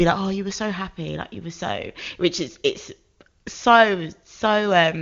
be like, Oh, you were so happy, like you were so which is it's so, so um